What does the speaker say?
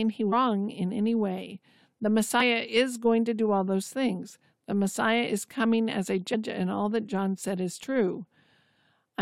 he wrong in any way. The Messiah is going to do all those things. The Messiah is coming as a judge, and all that John said is true.